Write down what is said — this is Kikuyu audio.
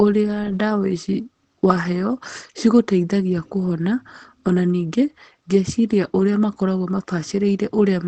ũrĩa ndawa ici waheyo cigũteithagia kũhona, ona ningĩ, ngeciria ũrĩa makoragwo mabacĩrĩire ũrĩa